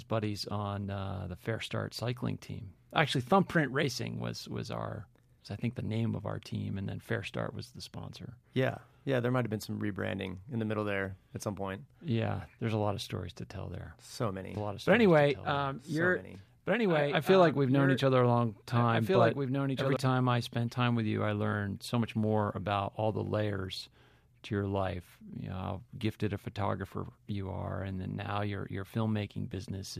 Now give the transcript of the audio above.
buddies on uh, the Fair Start cycling team. Actually, Thumbprint Racing was was our was I think the name of our team, and then Fair Start was the sponsor. Yeah, yeah, there might have been some rebranding in the middle there at some point. Yeah, there's a lot of stories to tell there. So many. But anyway, um, you're. I, I feel like we've known each other a long time, but every time I spend time with you, I learn so much more about all the layers to your life, you know, how gifted a photographer you are, and then now your your filmmaking business